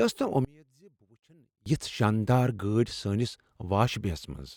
ٲس نہٕ امید ز بہٕ وٕچھن یژھ شاندار گٲڑۍ سٲنس واش بے ہس منز۔